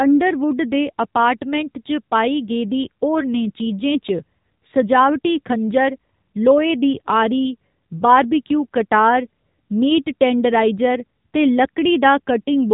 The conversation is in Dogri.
अंडरवुड दे अपार्टमेंट च पाई गेदी होरनें चीजें च सजावटी खंजर, लोहे दी आरी, बारबेक्यू कटार, मीट टेंडराइजर ते लकड़ी दा कटिंग